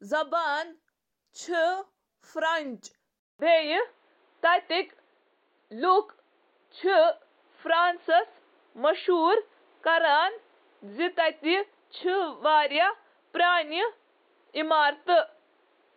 اصل آداب تہٕ کامہِ تہٕ زِنٛدگی ہِنٛدِس توازنس خٲطرٕ قدر خٲطرٕ زاننہٕ یِوان۔